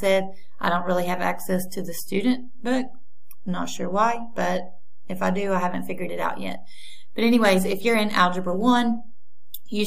said, I don't really have access to the student book. I'm not sure why, but if I do, I haven't figured it out yet. But anyways, if you're in Algebra 1, you